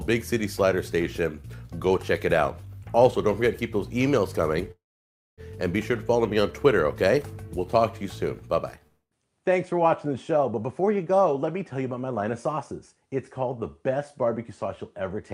Big City Slider Station. Go check it out. Also, don't forget to keep those emails coming and be sure to follow me on Twitter, okay? We'll talk to you soon. Bye bye. Thanks for watching the show. But before you go, let me tell you about my line of sauces. It's called the best barbecue sauce you'll ever